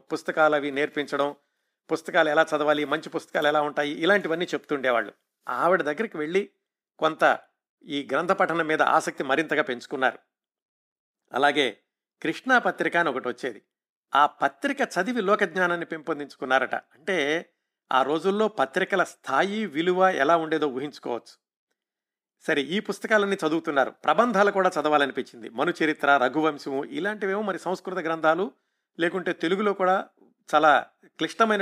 పుస్తకాలు అవి నేర్పించడం పుస్తకాలు ఎలా చదవాలి మంచి పుస్తకాలు ఎలా ఉంటాయి ఇలాంటివన్నీ చెప్తుండేవాళ్ళు ఆవిడ దగ్గరికి వెళ్ళి కొంత ఈ గ్రంథ పఠనం మీద ఆసక్తి మరింతగా పెంచుకున్నారు అలాగే కృష్ణా పత్రిక అని ఒకటి వచ్చేది ఆ పత్రిక చదివి లోకజ్ఞానాన్ని పెంపొందించుకున్నారట అంటే ఆ రోజుల్లో పత్రికల స్థాయి విలువ ఎలా ఉండేదో ఊహించుకోవచ్చు సరే ఈ పుస్తకాలన్నీ చదువుతున్నారు ప్రబంధాలు కూడా చదవాలనిపించింది మనుచరిత్ర రఘువంశము ఇలాంటివేమో మరి సంస్కృత గ్రంథాలు లేకుంటే తెలుగులో కూడా చాలా క్లిష్టమైనటువంటి